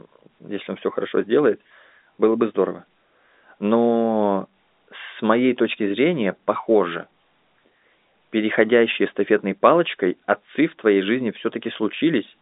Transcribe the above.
если он все хорошо сделает, было бы здорово. Но с моей точки зрения, похоже, переходящие эстафетной палочкой, отцы в твоей жизни все-таки случились,